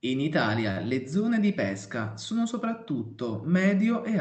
In Italia le zone di pesca sono soprattutto medio e